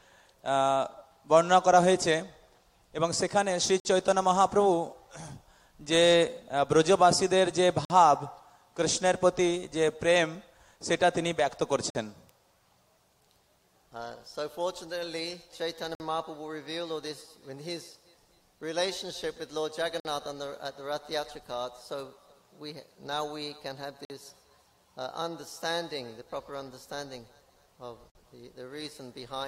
বর্ণনা করা হয়েছে এবং সেখানে শ্রী চৈতন্য মহাপ্রভু যে ব্রজবাসীদের যে ভাব কৃষ্ণের প্রতি যে প্রেম সেটা তিনি ব্যক্ত করছেন uh, relationship with Lord Jagannath on the, at the Rath Yatra card. So we, now we can have this uh, understanding, the proper understanding of the, the reason behind